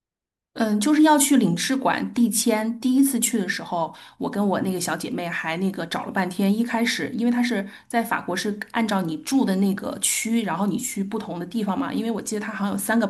嗯，就是要去领事馆递签。第一次去的时候，我跟我那个小姐妹还那个找了半天。一开始，因为她是在法国，是按照你住的那个区，然后你去不同的地方嘛。因为我记得她好像有三个